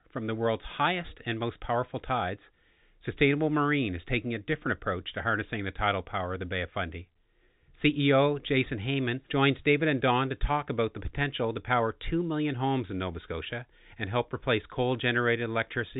from the world's highest and most powerful tides, Sustainable Marine is taking a different approach to harnessing the tidal power of the Bay of Fundy. CEO Jason Hayman joins David and Don to talk about the potential to power 2 million homes in Nova Scotia and help replace coal generated electricity